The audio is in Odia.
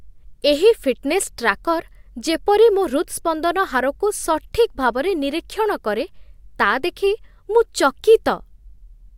ଏହି ଫିଟ୍‌ନେସ୍ ଟ୍ରାକର୍ ଯେପରି ମୋ ହୃତ୍‌ସ୍ପନ୍ଦନ ହାରକୁ ସଠିକ୍ ଭାବରେ ନିରୀକ୍ଷଣ କରେ, ତା' ଦେଖି ମୁଁ ଚକିତ